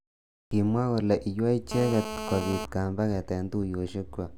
Kimwa kole iywei icheket kobit kambaket eng tuyoshek kwaak.